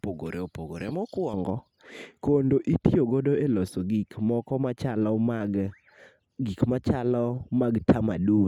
mopogore opogore. Mokwongo, kondo itiyo godo e loso gik moko machalo mag, gik machalo mag tamaduni.